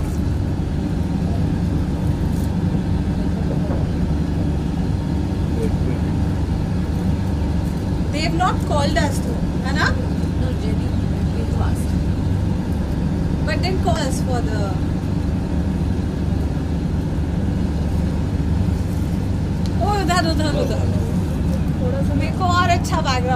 They've not called us though, Anna? No, Jenny, But then call us for the... उधर उधर उधर थोड़ा सा मेरे को और अच्छा बैकग्राउंड